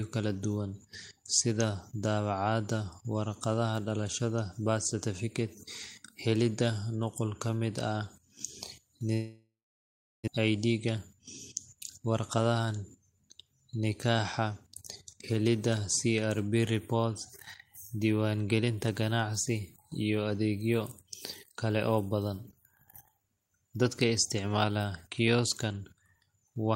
kala duban sida daawacada warqadaha dhalashada birthday certificate, helida nuqul kamid ah ID-ga warqadaha ninkaaxa, helida crb report duwan gelinta ganacsi, iyo adeegyo kale oo badan. dadka isticmaala kioskan